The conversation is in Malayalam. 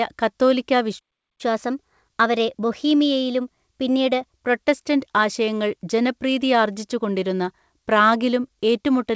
കത്തോലിക്കാ വിശ്വാസം, അവരെ ബൊഹീമിയയിലും, പിന്നീട് പ്രൊട്ടസ്റ്റൻറ് ആശയങ്ങൾ ജനപ്രീതിയാർജിച്ചുകൊണ്ടിരുന്ന പ്രാഗിലും, ഏറ്റുമുട്ടലിലേക്ക്